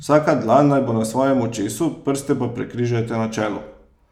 Vsaka dlan naj bo na svojem očesu, prste pa prekrižajte na čelu.